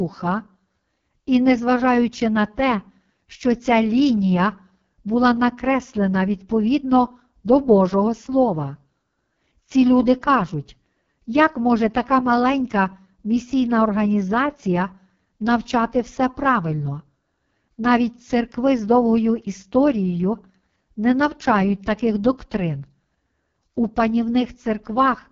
духа, і незважаючи на те, що ця лінія була накреслена відповідно до Божого Слова. Ці люди кажуть, як може така маленька місійна організація навчати все правильно? Навіть церкви з довгою історією не навчають таких доктрин. У панівних церквах